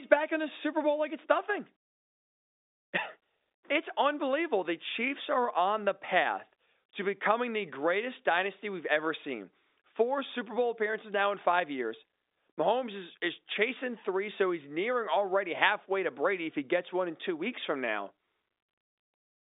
back in the Super Bowl like it's nothing. It's unbelievable. The Chiefs are on the path to becoming the greatest dynasty we've ever seen. Four Super Bowl appearances now in five years. Mahomes is, is chasing three, so he's nearing already halfway to Brady if he gets one in two weeks from now.